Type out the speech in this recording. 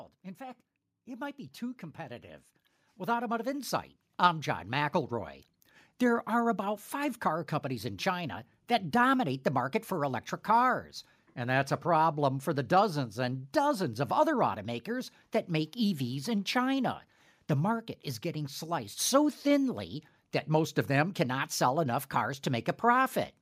In fact, it might be too competitive. With Automotive Insight, I'm John McElroy. There are about five car companies in China that dominate the market for electric cars. And that's a problem for the dozens and dozens of other automakers that make EVs in China. The market is getting sliced so thinly that most of them cannot sell enough cars to make a profit.